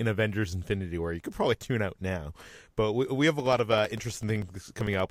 in Avengers: Infinity War, you could probably tune out now. But we, we have a lot of uh, interesting things coming up.